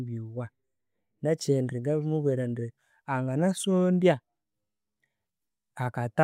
mubyowa. Nekindi namamubwira indi anganasondya akatabu